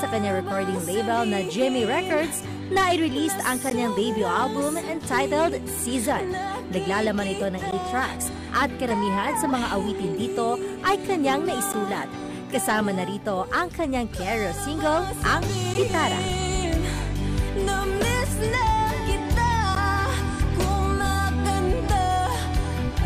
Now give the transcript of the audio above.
sa kanyang recording label na Jimmy Records, na i-release ang kanyang debut album entitled Season. Naglalaman ito ng 8 tracks at karamihan sa mga awitin dito ay kanyang naisulat. Kasama na rito ang kanyang career single, ang Gitara. the midnight